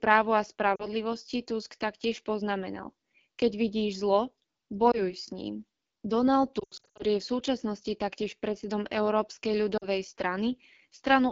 právo a spravodlivosti Tusk taktiež poznamenal. Keď vidíš zlo, bojuj s ním. Donald Tusk, ktorý je v súčasnosti taktiež predsedom Európskej ľudovej strany, stranu